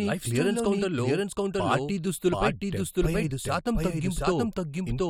లైఫ్స్టైల్లోని clearance కౌంటర్లో party దుస్తులపై డెబ్బై ఐదు శాతం తగ్గింపుతో